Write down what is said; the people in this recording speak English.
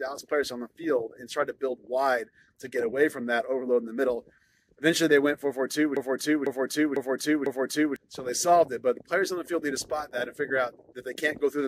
Dallas players on the field and tried to build wide to get away from that overload in the middle. Eventually, they went 442, which So they solved it. But the players on the field need to spot that and figure out that they can't go through the